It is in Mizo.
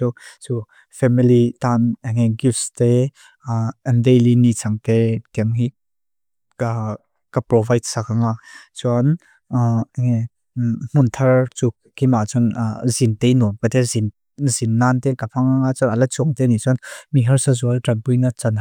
tsú. Tsu family tán ángé gifts té. Án daily needs ángke kém hík ka provide sák ángá. Tsun mun tár tsú ké maa tsú zintéinu. Paté zintán té kapá ángá tsú alatsóng té ní tsun. Mí har sá tsú hei tranpúinan tsan